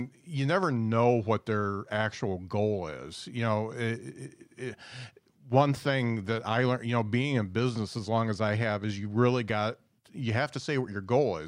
you never know what their actual goal is you know it, it, it, one thing that I learned, you know, being in business as long as I have, is you really got you have to say what your goal is,